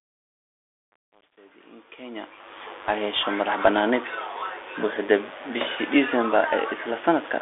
horseeday in Kenya ay hesho madax-bannaani buuxda bishii December ee isla sanadkaas.